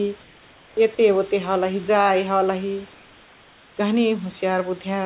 । एते वते हलही जाइ गहनी होसियार बुधियार